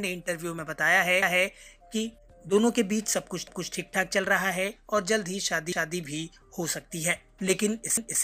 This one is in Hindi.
ने इंटरव्यू में बताया है कि दोनों के बीच सब कुछ ठीक ठाक चल रहा है और जल्द ही शादी भी हो सकती है लेकिन इससे